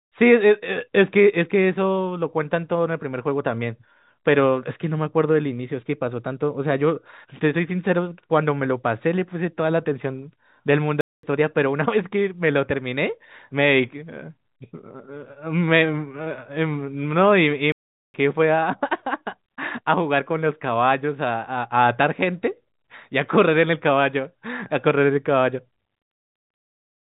Sí, e- e- es, que, es que eso lo cuentan todo en el primer juego también, pero es que no me acuerdo del inicio, es que pasó tanto, o sea, yo te soy sincero, cuando me lo pasé le puse toda la atención del mundo historia, pero una vez que me lo terminé, me dediqué, eh, eh, me- eh, em, no, y, y dediqué fue a, a jugar con los caballos, a, a, a atar gente y a correr en el caballo, a correr en el caballo.